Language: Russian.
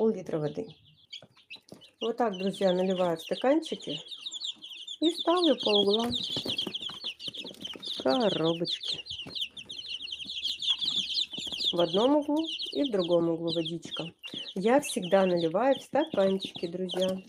литра воды. Вот так, друзья, наливают в стаканчики и ставлю по углам коробочки. В одном углу и в другом углу водичка. Я всегда наливаю в стаканчики, друзья,